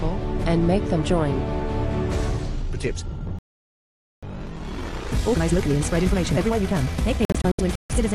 and make them join. For tips, organize locally and spread information everywhere you can make paper storms to inform citizens